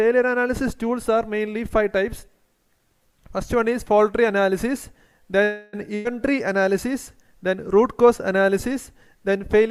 failure analysis tools are mainly five types. First one is fault tree analysis, then event tree analysis, then root cause analysis, then failure